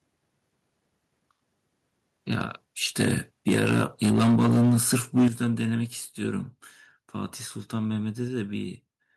Ya işte bir ara yılan balığını sırf bu yüzden denemek istiyorum. Fatih Sultan Mehmet'e de bir